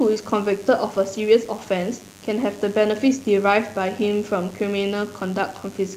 is convicted of a serious offence can have the benefits derived by him from criminal conduct